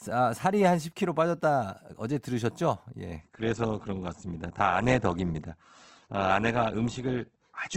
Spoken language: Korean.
살이 한 10kg 빠졌다 어제 들으셨죠? 예, 그래서 그런 것 같습니다. 다 아내 덕입니다. 아, 아내가 음식을 아주